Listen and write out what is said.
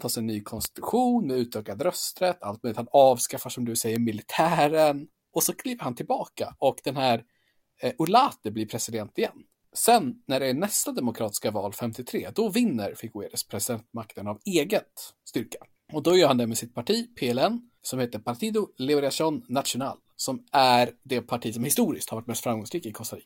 antas en ny konstitution med utökad rösträtt, allt möjligt. Han avskaffar, som du säger, militären. Och så kliver han tillbaka och den här eh, Olate blir president igen. Sen när det är nästa demokratiska val 53, då vinner Figueres presidentmakten av eget styrka. Och då gör han det med sitt parti, PLN, som heter Partido Liberación Nacional som är det parti som historiskt har varit mest framgångsrikt i Costa